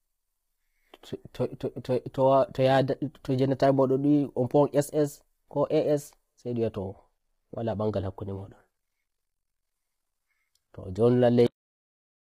to to to" yada "to to t" to genotype mo don ndum wi'on fu ndum SS ko AS sai ndum wi'a to wala mbangal hakkude mo donto njon lallai zamanuru